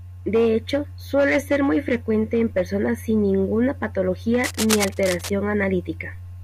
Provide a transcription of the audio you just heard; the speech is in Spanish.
De hecho suele ser muy frecuente en personas sin ninguna patología ni alteración analítica.